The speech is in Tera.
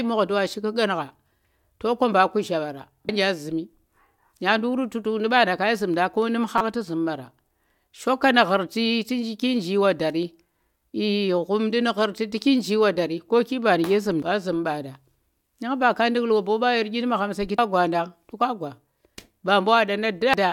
mukdi washi ɗu̱ kangha to koɓa kughzai ɓara banje zimi nduk rotutuɗii mbaɗan komi hang tu̱ zu̱ ɓara. Shoka nu̱ ghurti tuki nji wa dari i ghumdi nu̱ ghurti tu̱ki nji wadari kuki bani dya zhu̱mdi ba zu̱m baɓan yanba ka ndu̱k lobobɓayor inu̱ maghan saki toka gwadan ba mbu wa ɗana dada